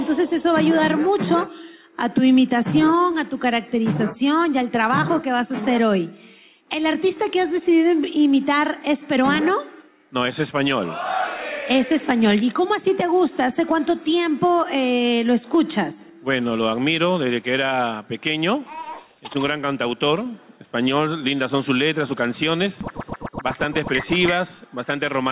Entonces eso va a ayudar mucho a tu imitación, a tu caracterización y al trabajo que vas a hacer hoy. ¿El artista que has decidido imitar es peruano? No, es español. Es español. ¿Y cómo así te gusta? ¿Hace cuánto tiempo eh, lo escuchas? Bueno, lo admiro desde que era pequeño. Es un gran cantautor español. Lindas son sus letras, sus canciones. Bastante expresivas, bastante